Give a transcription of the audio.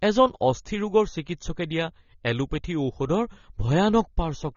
এজন অস্থিৰোগৰ চিকিৎসকে দিয়া এলোপেথী ঔষধৰ ভয়ানক পাৰ্শ্বক্ৰিয়া